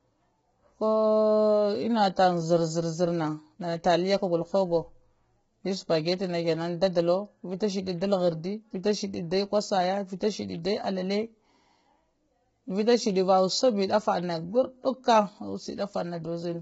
koh ennatan zarzarna talliya kagolowo howogowo li supergeti kenam daddalowo vita shiɗɗi daiy ta gharddi vita shiddi ɗaiy ta kushaya vita shiddi alale vita shiddi vah waspbi ɗaffada gurɗɗakah wapwashi ta ɗaffana ɗoh zangiyi